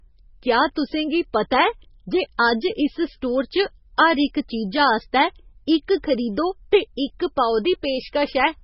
क्या तुसें गी पता ऐ जे अज्ज इस स्टोर च हर इक चीजा आस्तै इक खरीदो ते इक पाओ दी पेशकश ऐ?